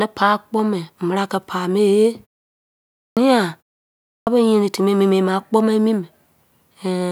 pa akpo me me bra ki pame ania bo yerin timi iniemi ime akpo ma emi me